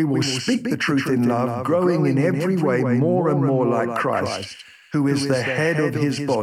"We will speak the truth in love, growing in every way more and more like Christ, who is the head of his